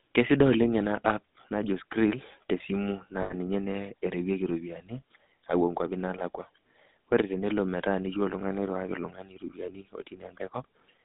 Kesidai oleng ena app naji Skrill tesimu naa ninye naa ninye ereweki iropiani awuo inkuapi naalakwa. Kore metaa neyeu oltung'ani nirewaki oltung'ani iropiani otii naa enkai kop,